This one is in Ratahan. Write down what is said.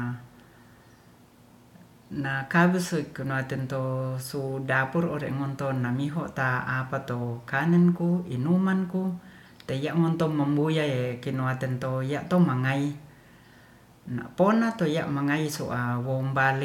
nakawesu kunaiton to su dapur ore'manto'na miho ta'apa tou kannen ku inuman ku teya'monto mobuaie kinowaten toya'to mangai na'ponato ya'mangai so'a wombali